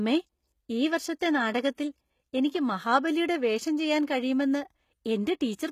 അമ്മേ, ഈ വർഷത്തെ നാടകത്തിൽ എനിക്ക് മഹാബലിയുടെ വേഷം ചെയ്യാൻ കഴിയുമെന്ന് എന്‍റെ ടീച്ചർ